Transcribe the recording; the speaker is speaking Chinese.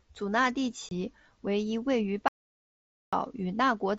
祖纳地崎为一位于八岛与那国